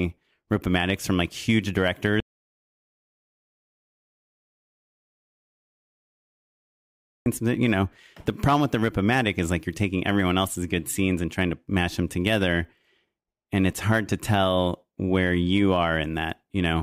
ripomatics from like huge directors. scenes. You know, the problem with the ripomatic is like you're taking everyone else's good scenes and trying to mash them together. And it's hard to tell where you are in that, you know?